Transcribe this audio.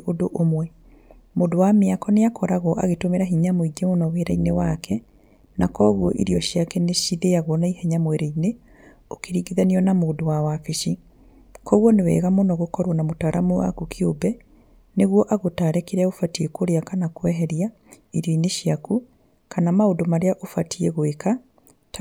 ũndũ ũmwe, mũndũ wa mĩako nĩ akoragwo agĩtũmĩra hinya mũingĩ mũno wĩra-inĩ wake, na koguo irio ciake nĩ cithĩagwo naihenya mwĩrĩ-inĩ ũkĩringithanio na mũndũ wa wabici, koguo nĩ wega mũno gũkorwo na mũtaramu waku kĩũmbe, nĩguo agũtare kĩrĩa ũbatiĩ kũrĩa kana kweheria irio-inĩ ciaku, kana maũndũ marĩa ũbatiĩ gwĩka ta